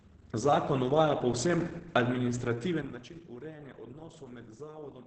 Zakon uvaja povsem administrativen način urejanja odnosov med Zavodom